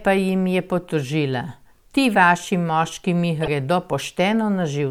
pa jim je potožila: "Ti vaši moški mi gredo pošteno na